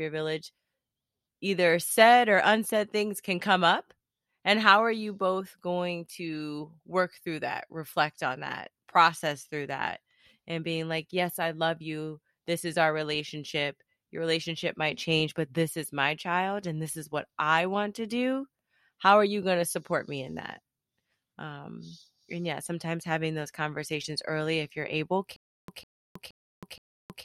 your village either said or unsaid things can come up and how are you both going to work through that, reflect on that, process through that, and being like, yes, I love you. This is our relationship. Your relationship might change, but this is my child and this is what I want to do. How are you going to support me in that? Um, and yeah, sometimes having those conversations early, if you're able, can